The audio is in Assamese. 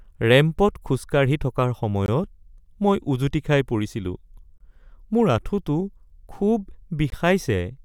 ৰেম্পত খোজকাঢ়ি থকাৰ সময়ত মই উজুটি খাই পৰিছিলোঁ। মোৰ আঁঠুটো খুব বিষাইছে।